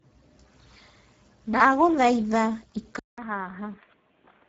Ndagũthaitha ikara haha.